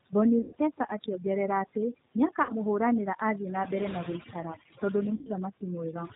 Bonnie Wekesa akĩongerera atĩ nĩakamũhũranĩra athiĩ na mbere na gũikara tondũ nĩ mũthaki mwega